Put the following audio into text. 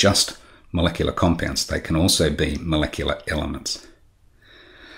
just molecular compounds, they can also be molecular elements.